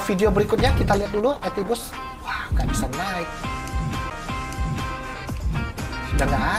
video berikutnya. Kita lihat dulu Etibus. Eh, Wah gak bisa naik udah nggak